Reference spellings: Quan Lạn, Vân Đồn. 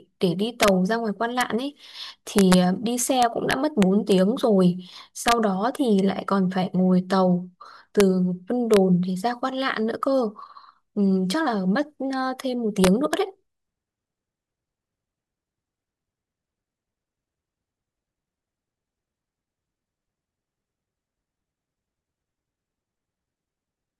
để đi tàu ra ngoài Quan Lạn ấy thì ờ, đi xe cũng đã mất 4 tiếng rồi. Sau đó thì lại còn phải ngồi tàu từ Vân Đồn thì ra Quan Lạn nữa cơ. Ừm, chắc là mất ờ, thêm một tiếng nữa đấy.